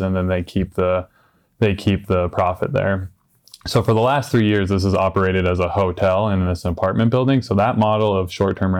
and then they keep the they keep the profit there. So for the last three years, this is operated as a hotel in this apartment building. So that model of short term